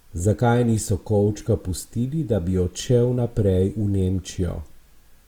Zakaj niso kovčka pustili, da bi odšel naprej v Nemčijo?